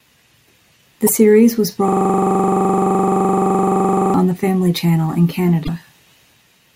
The series was on the Family Channel in Canada.